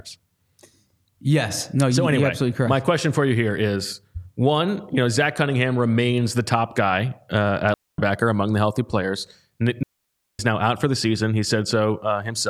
Yes. No. So you, anyway, absolutely correct. My question for you here is one. You know, Zach Cunningham remains the top guy uh, at linebacker among the healthy players. N- is now out for the season. He said so uh, himself.